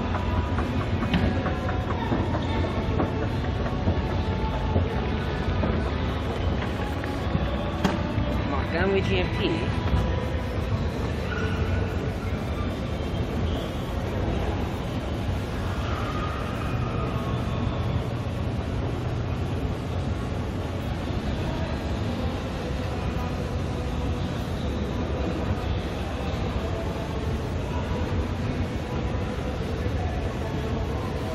I'm with G&P